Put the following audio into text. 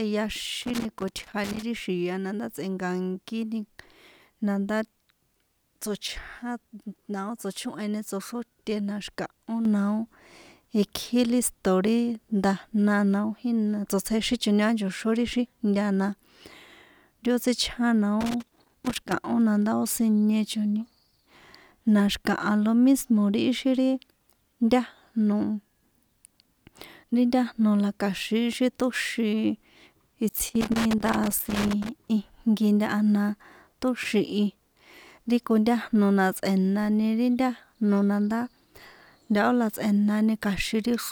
tsꞌeyaxín con tjan ri xia na ndá tsꞌe̱nka̱nkíni na ndá tsochján nao ó tsochóheni tsoxróte na ó xi̱kahó na ó ikji lísto̱ ri nda̱jna na ó jína tsotsjexichoni á ncho̱xón ri xíjnta na ti ó tsíchjana na ó ó xi̱kahó na ndá siniechoni na xi̱kaha lo nismo̱ ixi ri ntájno ri ntájno la kja̱xin sítóxin istjini ndasin ijnki natahana tóxin ri kontájno na tsꞌe̱nani ri ntájno na ndá nathó na tsꞌe̱nani kja̱xin ri